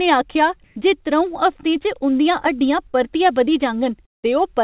ने आखेआ जे त्र'ऊं हफ्तें च उं'दियां हड्डियां परतियै बधी जाङन ते ओह्